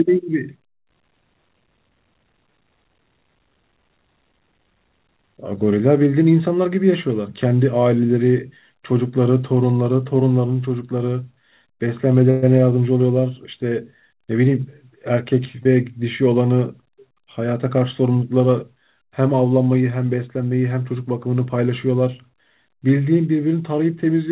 dediğim gibi Ya Goriller bildiğin insanlar gibi yaşıyorlar. Kendi aileleri, çocukları, torunları, torunların çocukları beslenmelerine yardımcı oluyorlar. İşte ne bileyim erkek ve dişi olanı hayata karşı sorumluluklara hem avlanmayı hem beslenmeyi hem çocuk bakımını paylaşıyorlar. Bildiğin birbirini tarayıp temizliyorlar